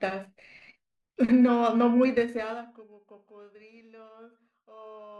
no, no muy deseadas como cocodrilos o,